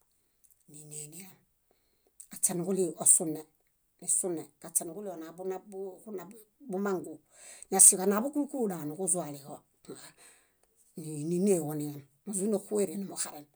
níne nilem. Aśenuġuɭii osune, nisune, kaśeniġuɭii onabunab ġunab bumangu, na siġanaḃo kúlu kúlu dal nuġuzualiġo wa, níneġo nilem. Mózuninoxuere numuxaren.